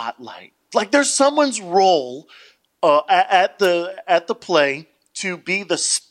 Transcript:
spotlight. Like there's someone's role uh, at the at the play to be the